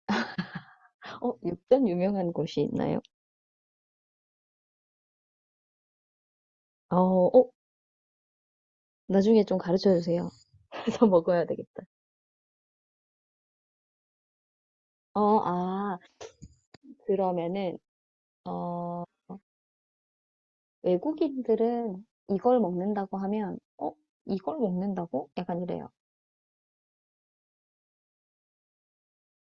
어, 육전 유명한 곳이 있나요? 어, 어, 나중에 좀 가르쳐 주세요. 더 먹어야 되겠다. 어, 아, 그러면은, 어, 외국인들은 이걸 먹는다고 하면, 어, 이걸 먹는다고? 약간 이래요.